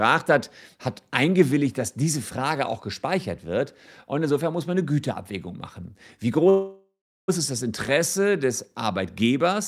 gefragt hat, hat eingewilligt, dass diese Frage auch gespeichert wird. Und insofern muss man eine Güterabwägung machen. Wie groß ist das Interesse des Arbeitgebers,